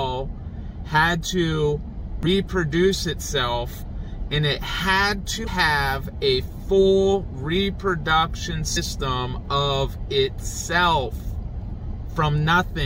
had to reproduce itself and it had to have a full reproduction system of itself from nothing.